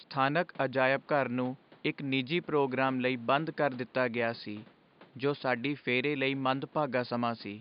ਸਥਾਨਕ ਅਜਾਇਬ ਘਰ ਨੂੰ ਇੱਕ ਨਿੱਜੀ ਪ੍ਰੋਗਰਾਮ ਲਈ ਬੰਦ ਕਰ ਦਿੱਤਾ ਗਿਆ ਸੀ, ਜੋ ਸਾਡੀ ਫੇਰੀ ਲਈ ਮੰਦਭਾਗਾ ਸਮਾਂ ਸੀ।